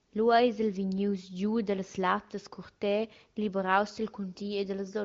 Lu eis el vegnius giu dallas lattas-curter, liberaus dil cunti e dallas